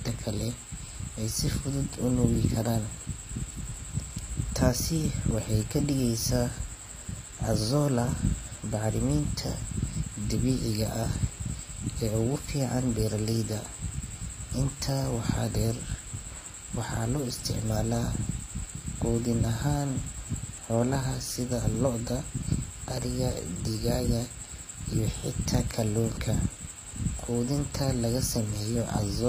leh ay sifudud u nugikaran ,tasi waxeykadigeysa azola ah barmin dabici ah kee ogu fican daleyda inta wxa der wxalo isticmala qudin ahan xolaha si loda, ariga, digaga iyo xita kalunka, qudinta lagasameyo azola.